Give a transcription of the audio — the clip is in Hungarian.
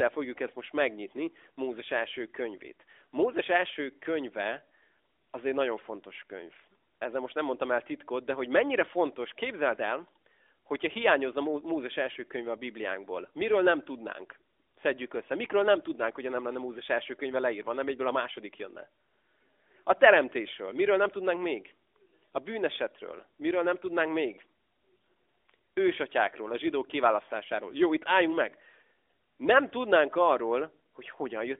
fogjuk ezt most megnyitni, Mózes első könyvét. Mózes első könyve az egy nagyon fontos könyv. Ezzel most nem mondtam el titkot, de hogy mennyire fontos, képzeld el, hogyha hiányozna Mózes első könyve a Bibliánkból. Miről nem tudnánk? Szedjük össze. Mikről nem tudnánk, hogy nem lenne Mózes első könyve leírva, nem egyből a második jönne. A teremtésről. Miről nem tudnánk még? A bűnesetről. Miről nem tudnánk még? Ősatyákról, a zsidók kiválasztásáról. Jó, itt álljunk meg. Nem tudnánk arról, hogy hogyan